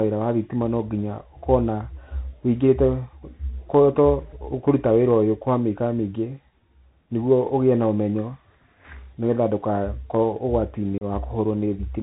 wĩra wa thitima, nonginya ũkorwo na ũingĩrite to ũkĩruta wĩra ũyũ kwa mĩaka mĩingĩ nĩguo ũgĩe na ũmenyo, nĩgetha ndũgakorwo ũgwati-inĩ wa kũhũrwo nĩ thitima